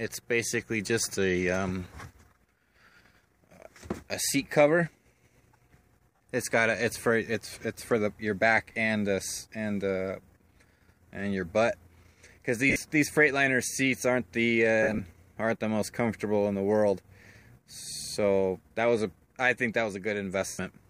It's basically just a um, a seat cover. It's got a it's for it's it's for the your back and this and uh and your butt because these these Freightliner seats aren't the um, aren't the most comfortable in the world. So that was a I think that was a good investment.